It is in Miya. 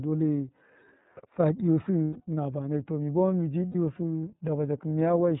dole fa dṫyu sṫ na banai to mi buwa ma miji dṫyusṫ dabaja kṫn mṫya washan